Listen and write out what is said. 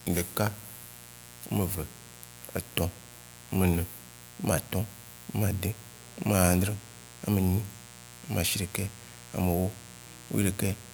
Ɖeka, me ve, etɔ, mene, matɔ̃, made, meãdrẽ, ame nyi, ma shiɖeke, ame wó, wi ɖeke,